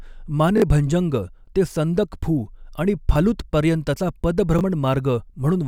मानेभंजंग ते संदकफू आणि फालुत पर्यंतचा पदभ्रमण मार्ग म्हणून